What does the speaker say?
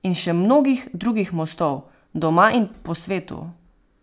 In še mnogih drugih mostov, doma in po svetu.